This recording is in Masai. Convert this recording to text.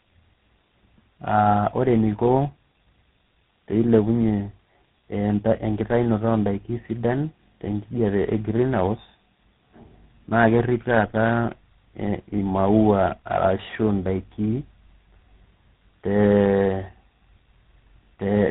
ore enaiko pee eilepuyuie umbulunot oo ndaiki naathnoki te greenhouse naa kerip taata emaua arashu indaiki te